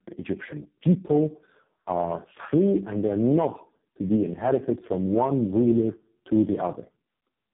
the Egyptian people are free and they're not to be inherited from one ruler to the other.